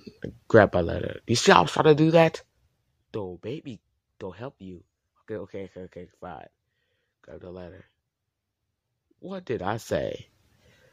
Grab my letter. You see how I'm trying to do that? Though, baby, Don't help you. Okay, okay, okay, okay, fine. Grab the letter. What did I say?